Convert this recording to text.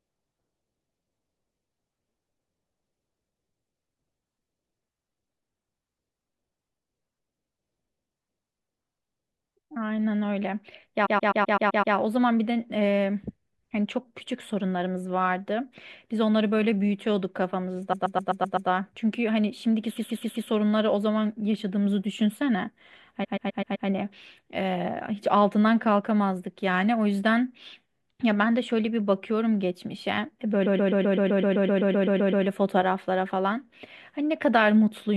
Aynen öyle. Ya o zaman bir de e, hani çok küçük sorunlarımız vardı. Biz onları böyle büyütüyorduk kafamızda. Çünkü hani şimdiki sorunları o zaman yaşadığımızı düşünsene. Hani e, hiç altından kalkamazdık yani. O yüzden. Ya ben de şöyle bir bakıyorum geçmişe, e, böyle fotoğraflara falan. Hani ne kadar mutluymuşuz,